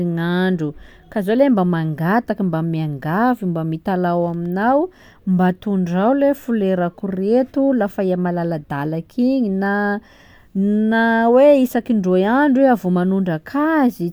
herinandro ka zao lay mba mangataky mba miangavy mba mitalaho aminao mba tondrao le folerako reto lafa ihe maladalaka igny na na hoe isaky in-droa indray andro iha vô manondraka azy